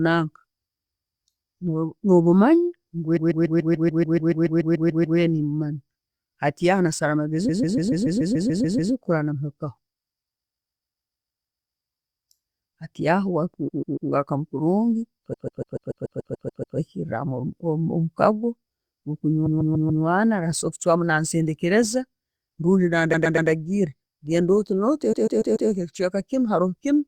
nanka. No mumanya, ngu e'ne'mumanya. Nasaara mageezi ki kurora namwikaho, hati aho we'wakugarukamu kurungi mwihamu omukaago gwo'kunywana na sobora no'kuchwamu nasendekereza rundi nandagiira. Genda otti no'tti, ekyo kichweka kinu, haro kinu na